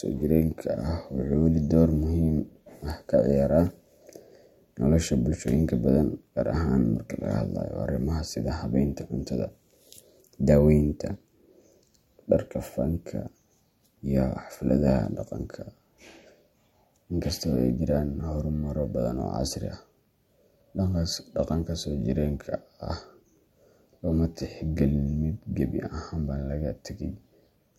soo jireenka ah wuxuu weli door muhiim ah ka ciyaaraa nolosha bulshooyinka badan, gaar ahaan marka laga hadlayo arrimaha sida habaynta cuntada, daweynta, dharka, fanka, iyo xafladaha dhaqanka. Inkasta oo ay jiraan horumaro badan oo casri ah, dhaqanka soo jireenka ah looma tixgelin mid gebi ahaanba laga tagay